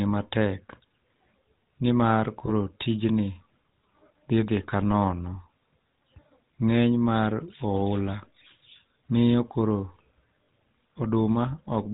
ni matek nimar koro tijni dhi dhi kanono.Ng'eny mar oula miyo koro oduma ok